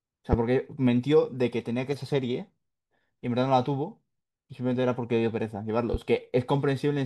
O sea, porque mentió de que tenía que esa serie y en verdad no la tuvo. Y simplemente era porque dio pereza llevarlos. Que es comprensible en